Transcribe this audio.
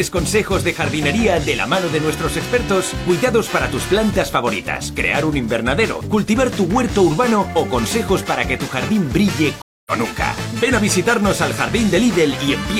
consejos de jardinería de la mano de nuestros expertos? Cuidados para tus plantas favoritas, crear un invernadero, cultivar tu huerto urbano o consejos para que tu jardín brille nunca. Ven a visitarnos al Jardín de Lidl y empieza